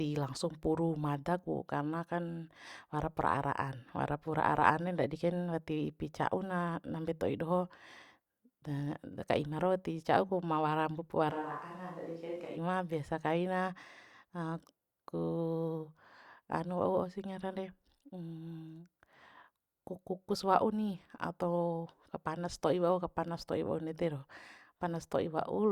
langsung puru mada ku karna kan warap ra'a ra'a warapu ra'a ra'a ndadi kain wati ipi ca'u na ndambe to'i doho ka ima rau ti ca'u ku ma wara mbup wara ra'a na ndadi kain ka ima biasa kaina hanu au ngaran re ku ku kus wa'u ni ato kapana sto'i wau kapana sto'i wau nde de ro panas sto'i wau